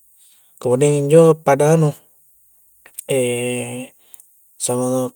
Kemudian injo' pada anu' e' samanga'